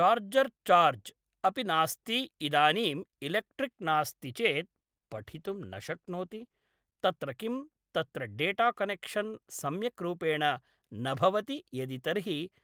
charger charge अपि नास्ति इदानीं इलेक्ट्रिक् नास्ति चेत् पठितुं न शक्नोति तत्र किं तत्र डेटा कनेक्शन् सम्यक् रूपेण न भवति यदि तर्हि